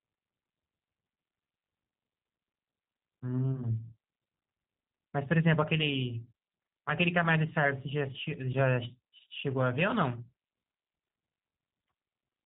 Hum. Mas, por exemplo, aquele, aquele Camari Sar, você já, assisti- já chegou a ver ou não?